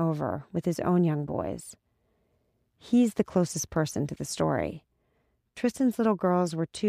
over with his own young boys. He's the closest person to the story. Tristan's little girls were two